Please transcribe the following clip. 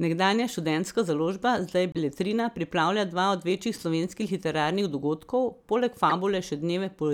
Nekdanja Študentska založba, zdaj Beletrina, pripravlja dva od večjih slovenskih literarnih dogodkov, poleg Fabule še Dneve